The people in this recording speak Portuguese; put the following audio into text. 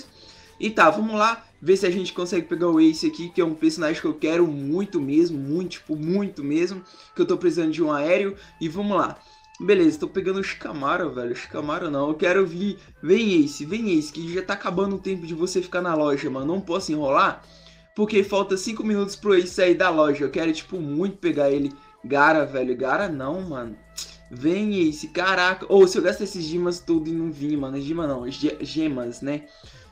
E tá, vamos lá ver se a gente consegue pegar o Ace aqui, que é um personagem que eu quero muito mesmo, muito, tipo, muito mesmo, que eu tô precisando de um aéreo, e vamos lá. Beleza, tô pegando o Shikamaru, velho, Shikamaru não, eu quero vir, vem Ace, vem Ace, que já tá acabando o tempo de você ficar na loja, mano, não posso enrolar, porque falta 5 minutos pro Ace sair da loja, eu quero, tipo, muito pegar ele. Gara, velho, Gara não, mano. Vem esse caraca. Ou oh, se eu gastar esses gemas tudo e não vim, mano. Gema não, gemas, né?